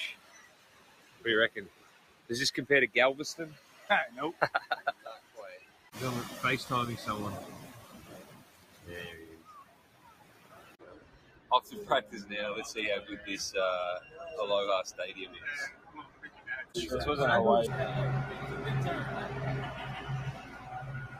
What do you reckon? Does this compare to Galveston? nope. Not quite. FaceTiming someone. There he is. Off to practice now. Let's see how good this uh, Aloha Stadium is. This wasn't our